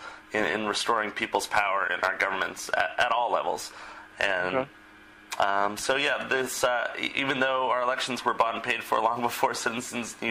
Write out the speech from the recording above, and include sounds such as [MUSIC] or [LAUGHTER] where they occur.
in, in restoring people's power in our governments at, at all levels. And. Okay um, so yeah, this uh, even though our elections were bought and paid for long [LAUGHS] before Citizens